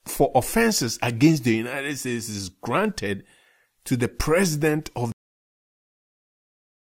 for offenses against the United States is granted to the President of Article